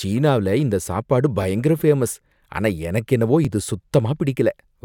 சீனாவுல இந்த சாப்பாடு பயங்கர ஃபேமஸ், ஆனா எனக்கு என்னவோ இது சுத்தமா பிடிக்கல.